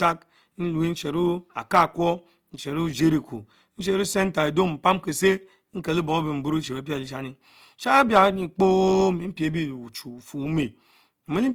nhue nohero akakwor, nshero Jericho Ma Center Idum mpan kele nkero pom bom ebe mburen chi be piel Leshani, beshari biamyie Kpo mpie ebi lebuchy ufur omch, milch